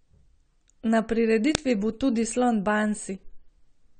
Na prireditvi bo tudi slon Bansi!